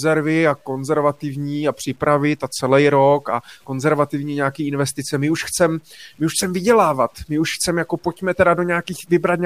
rezervy a konzervativní a připravit a celý rok a konzervativní nějaký investice. My už chcem, my už chcem vydělávat, my už chcem jako pojďme teda do nějakých, vybrat